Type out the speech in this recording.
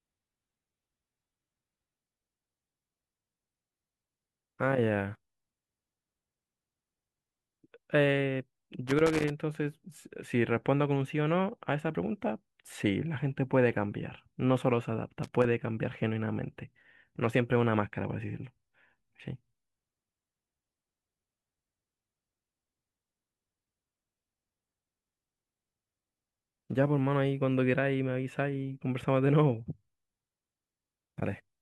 Ah, ya. Eh, yo creo que entonces, si si respondo con un sí o no a esa pregunta, sí, la gente puede cambiar. No solo se adapta, puede cambiar genuinamente. No siempre es una máscara, por así decirlo. Sí. Ya, por mano, ahí cuando queráis me avisáis y conversamos de nuevo. Vale.